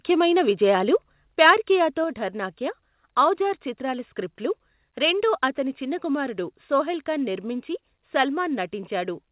ముఖ్యమైన విజయాలు ప్యార్ కియా తో డర్నా క్యా, ఔజార్ చిత్రాల స్క్రిప్టులు, రెండూ అతని చిన్న కుమారుడు సోహైల్ ఖాన్ నిర్మించి సల్మాన్ నటించాడు.